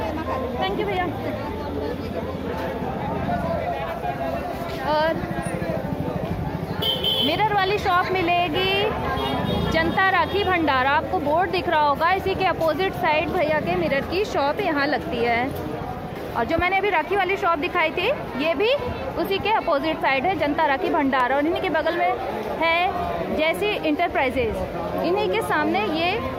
वाली शॉप मिलेगी जनता राखी भंडारा आपको बोर्ड दिख रहा होगा इसी के अपोजिट साइड भैया के मिरर की शॉप यहाँ लगती है और जो मैंने अभी राखी वाली शॉप दिखाई थी ये भी उसी के अपोजिट साइड है जनता राखी भंडारा और इन्हीं के बगल में है जैसी इंटरप्राइजेज इन्हीं के सामने ये